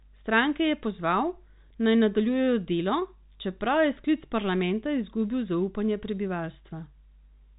Stranke je pozval, naj nadaljujejo delo, čeprav je sklic parlamenta izgubil zaupanje prebivalstva.